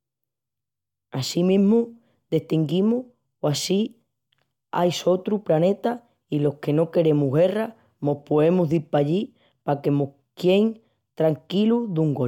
Á si mos destinguimus o á si ai sotru praneta i los que no queremus guerra mos poemus dil pallí paque mos quein tranquilus dun